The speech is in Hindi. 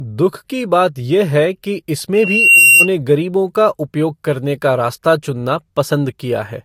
दुख की बात ये है कि इसमें भी उन्होंने ग़रीबों का उपयोग करने का रास्ता चुनना पसंद किया है।